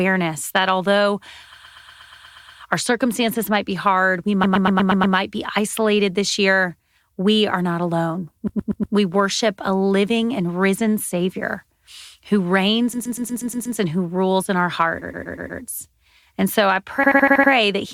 awareness that although our circumstances might be hard, we might be isolated this year, we are not alone. We worship a living and risen Savior who reigns and who rules in our hearts. And so I pray that